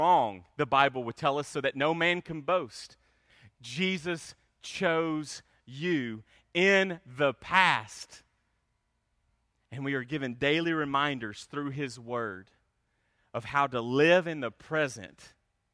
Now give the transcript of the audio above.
wrong, the Bible would tell us, so that no man can boast. Jesus chose you in the past. And we are given daily reminders through His Word of how to live in the present,